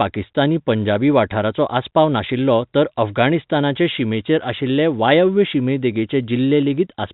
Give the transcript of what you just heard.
पाकिस्तानी पंजाबी वाठाराचो आस्पाव नाशिल्लो तर अफगाणिस्तानाचे शिमेचेर आशिल्ले वायव्य शिमे देगेचे जिल्हे लेगीत